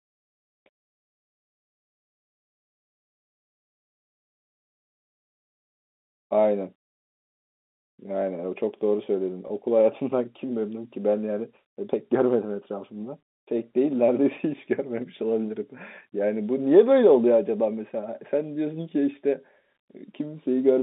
Aynen. Yani e, çok doğru söyledin. Okul hayatından kim memnun ki? Ben yani e, pek görmedim etrafımda. Tek değil neredeyse hiç görmemiş olabilirim. Yani bu niye böyle oluyor acaba mesela? Sen diyorsun ki işte e, kimseyi